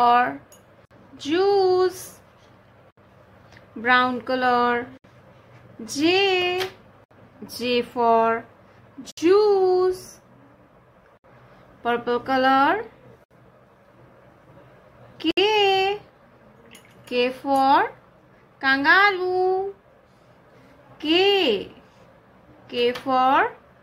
juice. Brown color. J. J for juice. Purple color. K. K for kangaroo. K. K for